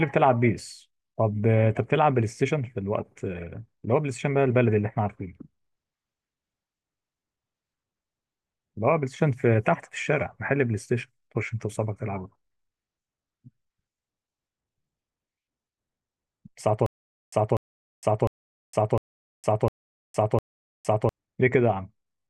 لي بتلعب بيس طب آه، انت بتلعب بلاي ستيشن في الوقت آه، اللي هو بلاي ستيشن بقى البلدي اللي احنا عارفينه اللي هو بلاي ستيشن في تحت في الشارع محل بلاي ستيشن تخش انت وصاحبك تلعبوا 19 ليه كده يا عم